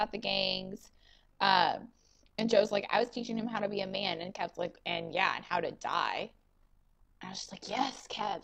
the gangs. Uh, and Joe's like, I was teaching him how to be a man. And Kev's like, and yeah, and how to die. And I was just like, yes, Kev,